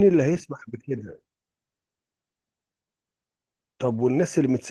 اللي هيسمح بكده طب والناس اللي متسابة